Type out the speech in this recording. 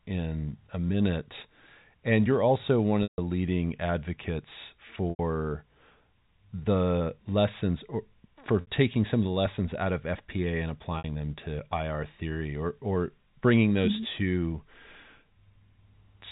in a minute. And you're also one the leading advocates for the lessons or for taking some of the lessons out of FPA and applying them to IR theory or, or bringing those mm-hmm. two